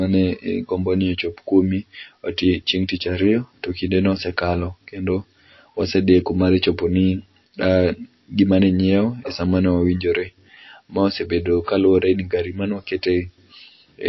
mane igomboni ochop kuomi chieng' tich ariyo to kindeno osekalo kendo osedeko mar choponi gimane inyiew e sa mane wawinjore. Mae osebedo kaluore ni gari mane wakete,